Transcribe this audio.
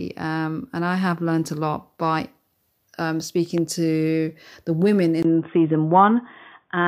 Um, and I have learned a lot by um, speaking to the women in season one